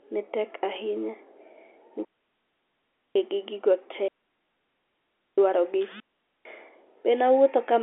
netek ahinya, gi gigo te idwarogi. Nenawuotho